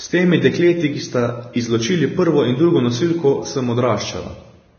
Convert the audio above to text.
S temi dekleti, ki sta izločili prvo in drugo nosilko, sem odraščala.